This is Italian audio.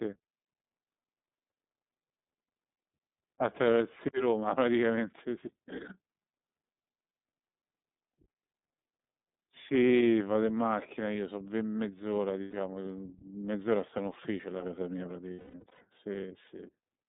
Attraversi Roma, praticamente, sì. Sì, vado in macchina, io so ben mezz'ora, diciamo, mezz'ora sta in ufficio la casa mia praticamente. Sì, sì,